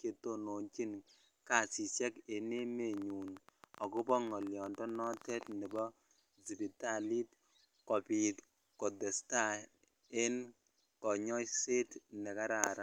chetononychin kasisiek en emenyun ak kobo ng'oliondo notet nebo sipitalit kobiit ko testa en konyoiset nekararan.